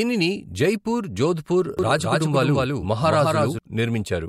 దీనిని జైపూర్, జోధ్పూర్ రాజ కుటుంబాలు, మహారాజులు నిర్మించారు.